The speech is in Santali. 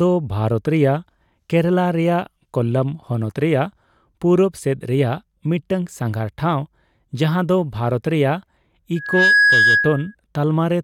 ᱫᱚ ᱵᱷᱟᱨᱚᱛ ᱨᱮᱭᱟᱜ ᱠᱮᱨᱟᱞᱟ ᱨᱮᱭᱟᱜ ᱠᱳᱞᱞᱟᱢ ᱦᱚᱱᱚᱛ ᱨᱮᱭᱟᱜ ᱯᱩᱨᱩᱵᱽ ᱥᱮᱫ ᱨᱮᱭᱟᱜ ᱢᱤᱫᱴᱟᱝ ᱥᱟᱸᱜᱷᱟᱨ ᱴᱷᱟᱣ ᱡᱟᱦᱟᱸ ᱫᱚ ᱵᱷᱟᱨᱚᱛ ᱨᱮᱭᱟᱜ ᱤᱠᱳᱼᱯᱚᱨᱡᱚᱴᱚᱱ ᱛᱟᱞᱢᱟ ᱨᱮ